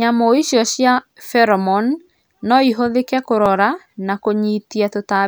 Nyamũ icio cia feromone no ihũthĩke kũrora na kũnyiita tũtambi